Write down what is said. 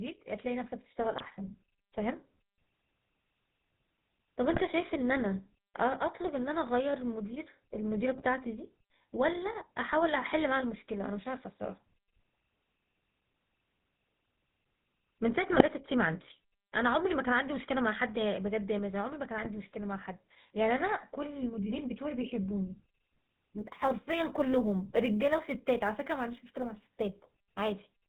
جديد هتلاقي نفسك بتشتغل احسن فاهم طب انت شايف ان انا أ- اطلب ان انا اغير مدير المديره بتاعتي دي ولا احاول احل معاها المشكله انا مش عارفه الصراحه من ساعه ما جت التيم عندي انا عمري ما كان عندي مشكله مع حد بجد يا مازن عمري ما كان عندي مشكله مع حد يعني انا كل المديرين بتوعي بيحبوني حرفيا كلهم رجاله وستات على فكره ما عنديش مشكله مع الستات عادي